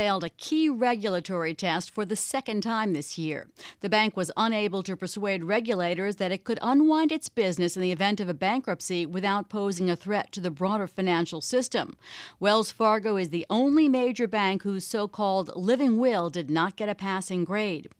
failed a key regulatory test for the second time this year. The bank was unable to persuade regulators that it could unwind its business in the event of a bankruptcy without posing a threat to the broader financial system. Wells Fargo is the only major bank whose so called living will did not get a passing grade.